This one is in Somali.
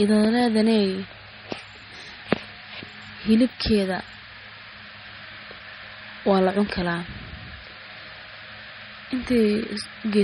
idooledaney hilibkeefa waa lacuni kara inti